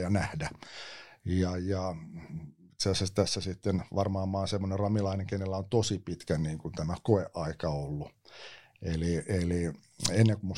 ja nähdä. Ja, ja itse asiassa tässä sitten varmaan mä oon semmoinen ramilainen, kenellä on tosi pitkä niin kuin tämä koeaika ollut. Eli, eli ennen kuin musta